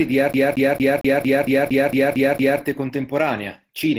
di arte contemporanea,